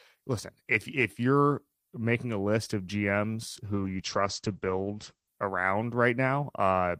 listen. If if you're making a list of GMs who you trust to build around right now, uh,